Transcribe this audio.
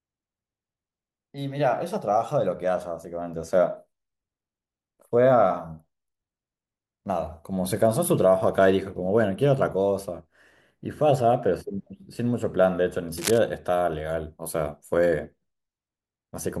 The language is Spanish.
Y mira, ella trabaja de lo que haya, básicamente. O sea, fue a... Nada, como se cansó su trabajo acá y dijo como, bueno, quiero otra cosa. Y fue allá, pero sin, sin mucho plan, de hecho, ni siquiera estaba legal. O sea, fue así como